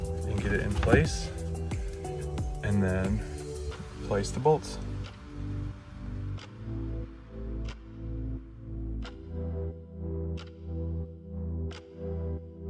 get it in place and then place the bolts.